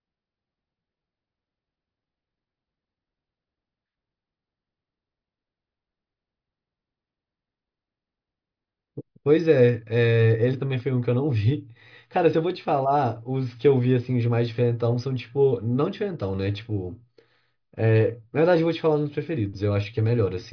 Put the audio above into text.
Pois é, é, ele também foi um que eu não vi. Cara, se eu vou te falar, os que eu vi, assim, os mais diferentão são, tipo, não diferentão, né? Tipo, na verdade, eu vou te falar dos meus preferidos. Eu acho que é melhor, assim.